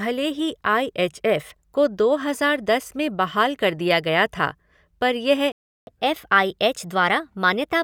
भले ही I H F को दो हज़ार दस में बहाल कर दिया गया था, पर यह एफ़ आई एच द्वारा मान्यता